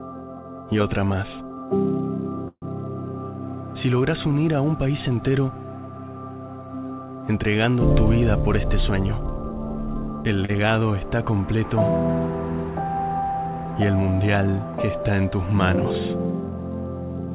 y otra más, si lográs unir a un país entero entregando tu vida por este sueño, el legado está completo y el mundial está en tus manos.